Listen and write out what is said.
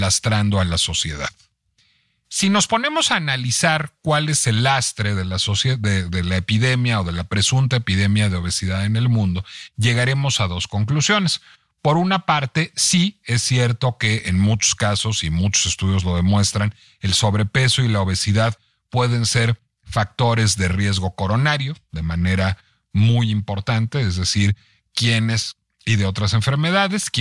lastrando a la sociedad. Si nos ponemos a analizar cuál es el lastre de la, de la epidemia o de la presunta epidemia de obesidad en el mundo, llegaremos a dos conclusiones. Por una parte, sí es cierto que en muchos casos, y muchos estudios lo demuestran, el sobrepeso y la obesidad pueden ser factores de riesgo coronario de manera muy importante, es decir, quienes y de otras enfermedades.